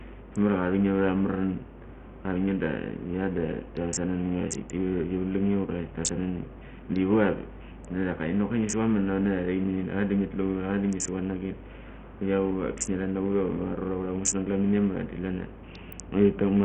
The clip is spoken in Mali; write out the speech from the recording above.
ka thunge vtha maran. Ka thu nge da, nge da tai sana vtha nge dasik tha valung nge tasana nange. Da chivi cha apik navatha. Daka chi ni ngi su chana nave ma thai mini na cha da ngi tlu vtha cha da ngi su chu na magit git lua da bes ngi nama rura ura musnung glan mania ma madi chalan a nugaitaman.